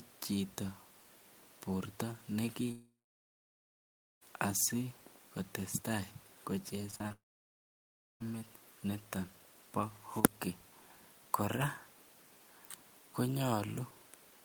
chito borto nekim asikotesta kochesan kemit niton bo hockey, kora konyolu